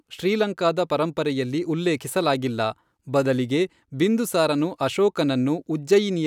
ಶ್ರೀಲಂಕಾದ ಪರಂಪರೆಯಲ್ಲಿ ಉಲ್ಲೇಖಿಸಲಾಗಿಲ್ಲ, ಬದಲಿಗೆ ಬಿಂದುಸಾರನು ಅಶೋಕನನ್ನು ಉಜ್ಜಯಿನಿಯನ್ನು